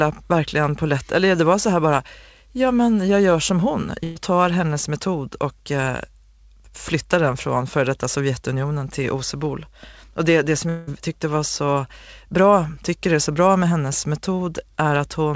verkligen på lätt, eller det var så här bara, ja men jag gör som hon. Jag tar hennes metod och eh, flyttar den från före detta Sovjetunionen till Osebol. Och det, det som jag tyckte var så bra, tycker är så bra med hennes metod är att hon